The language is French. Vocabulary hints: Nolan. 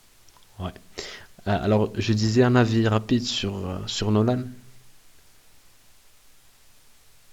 ouais. Euh, alors, je disais un avis rapide sur, euh, sur Nolan.